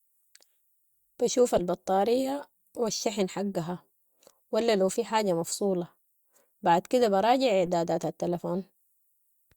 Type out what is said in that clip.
بشوف البطارية و الشحن حقها ولا لو في حاجة مفصوله، بعد كده براجع اعدادات التلفون.